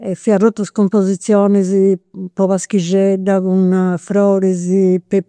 fia totus is cumposizionis po paschixedda, cun froris,